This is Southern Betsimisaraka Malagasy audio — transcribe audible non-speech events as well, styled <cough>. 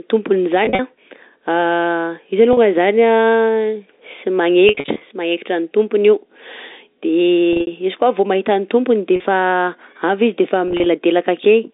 tompony zany, <hesitation> izy alongany zany a <hesitation> sy magnekitra sy magnekitra ny tompony io, de izy koà vao mahita ny tompony de efa avy izy de efa mileladelaka akegny,